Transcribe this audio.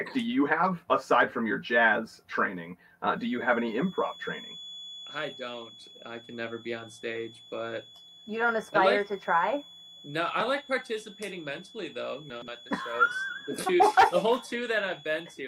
do you have, aside from your jazz training, uh, do you have any improv training? I don't. I can never be on stage, but. You don't aspire like, to try? No, I like participating mentally, though, you know, at the shows. the, two, the whole two that I've been to,